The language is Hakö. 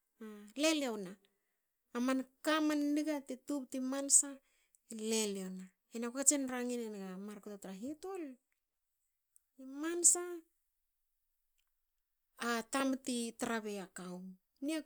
Hena ko katsin rangi nenga markto tra hitul i mansa a tamti tra beya kawu. I niaku